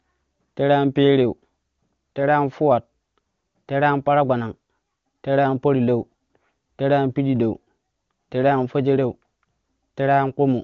tere an pereu, tere an fuwat, tere an paragbanang, tere an parilau, tere an pididau, tere an fejereu, tere an kpumu,